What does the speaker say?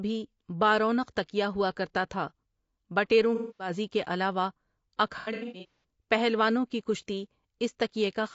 کبھی بارونق تکیہ ہوا کرتا تھا بٹیروں بازی کے علاوہ اکھاڑے میں پہلوانوں کی کشتی اس تکیے کا